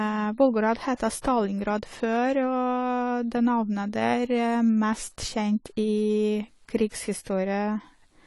Volgograd het Stalingrad før, og det navnet der er mest kjent i krigshistorie